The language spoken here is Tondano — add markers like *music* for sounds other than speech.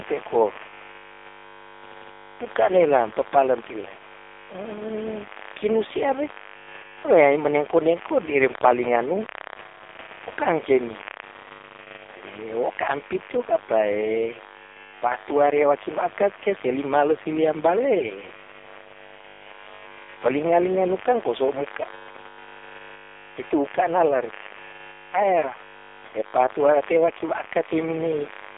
pe ko, uka neilam pe palen tila *hesitation* ki nusia reke wea ni menengko- nengko dia de paling nganu ukang jemi, *hesitation* wo ka ampitu apa *hesitation* pa tuare wa ki wa akat ke se li males iwiam bale *hesitation* pe linga- linga nukang koso muka, itu ka na lareke ah se patu wara te waki wa akat si meni